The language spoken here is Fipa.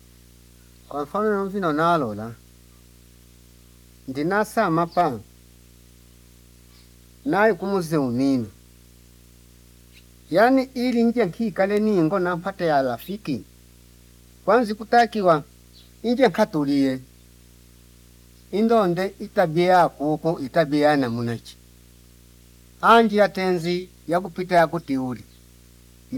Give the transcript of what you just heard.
Kwa mfano novina lola ndinasa mapa nai kumwe zeu nina yani ili ngiya ki kale ni ngona pate ya lafiki kwanzi kutakiwa ingiya katulie indonde itavia kuuko itavia nemuneche angi ya tenzi yakupita yakuti uli